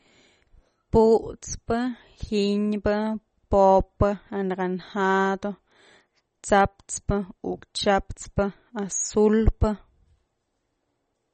Put's pë, giñbë, pop'pë, anaranjado, tsa'ap pë, ukchyaps pë, azulpë.